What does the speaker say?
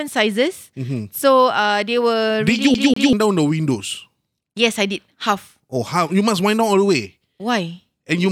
sizes. Mm-hmm. So, uh, they were did really... Did you wind down the windows? Yes, I did. Half. Oh, half. You must wind down all the way? Why? And you